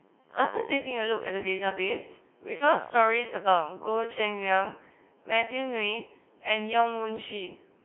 after taking a look at the database we found stories about Goh Cheng Liang Matthew Ngui and Yong Mun Chee